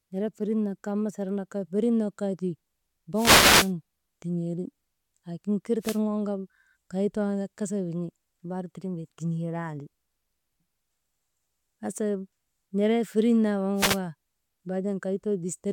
n̰erek ferin nak kaa, masar nak kaa, ferin nak kaa tii boŋok tan tin̰eeri, laakin kir torŋoo nu kaa kay too an kasa win̰i bar tindriinu jaa tin̰eerandi. Hasa n̰eree ferin naa waŋgu kaa baaden kay too gasterik